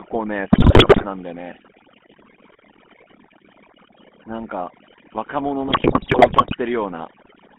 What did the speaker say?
かこうねソウルフルなんだよねなんか若者の気持ちを歌ってるような